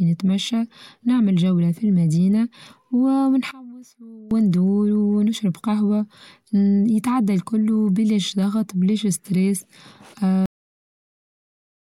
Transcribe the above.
نتمشى نعمل چولة في المدينة، ونحوص وندور ونشرب قهوة، يتعدى الكل وبيلاش ظغط بيلاش ستريس في